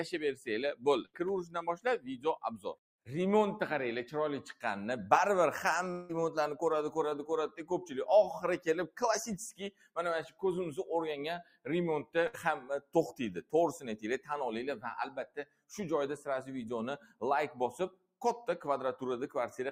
yashab bersanglar bo'ldi kiraverishdan boshlab video obzor remontni qaranglar chiroyli chiqqanini baribir hamma remontlarni ko'radi ko'radi ko'radida e, ko'pchilik oxiri kelib klassический mana mana shu ko'zimizni o'rgangan remontda hamma e, to'xtaydi to'g'risini aytinglar tan olinglar va albatta shu joyda сразу videoni like bosib katta kvadraturada kvartira